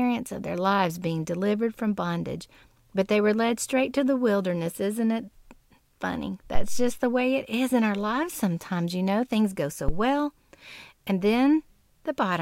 of their lives being delivered from bondage, but they were led straight to the wilderness. Isn't it funny? That's just the way it is in our lives sometimes, you know. Things go so well, and then the bottom